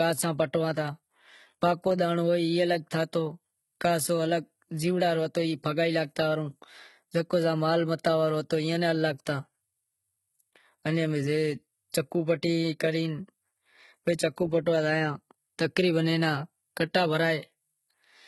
کاسا پٹتا پکو دانڑو تو ایئے لا تھاتو لاسو الگ زیوڑا واڑو پھگائی لاگتا انیں چکوں پٹی کری تقریبن اینا کٹا بھرائے